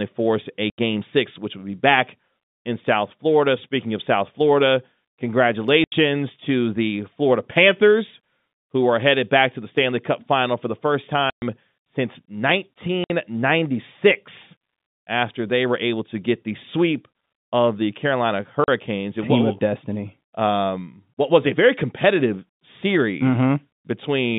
to force a game six, which would be back in South Florida. Speaking of South Florida, congratulations to the Florida Panthers, who are headed back to the Stanley Cup final for the first time since 1996 after they were able to get the sweep of the Carolina Hurricanes. Team what, of Destiny. Um, what was a very competitive series mm-hmm. between